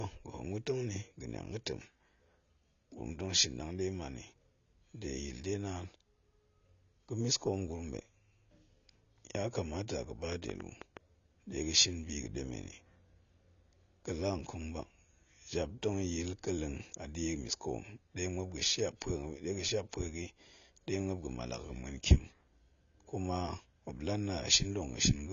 ga̱hoom ga̱ tong nni ga̱ niang ga̱ tem, gurum tong shin ɗang ɗe ga̱ man yi, de yil de naan, ga̱ miskoom gurum mɓe, yakamata ga̱ba de lu, ɗega̱ shin biga̱ɗemen yi, ga̱ loonkong ba jap tong ya̱a̱l kelleng a ɗie miskoom ɗe muan ɗe muop ga̱ mia ak yo ga̱ muen ntien, kuma muop lana shin ɗong ga̱shin